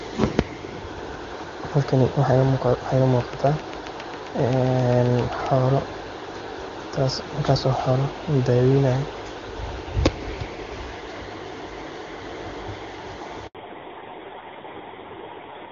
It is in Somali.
Ee halkani waxaa igala muqo waa xola kaso oo xolaha ladaweynayo.